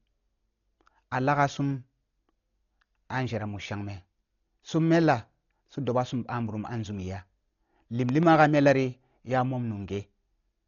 a laga sum ah nler mu shangme sum mela su doba sum ɓa nburum ah nzumi jah limi magha mela ri ya mom nungha